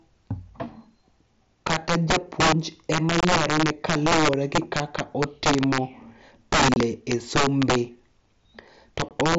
kata japuonj emayierone kaluwore gi kaka otimo pile e sombe to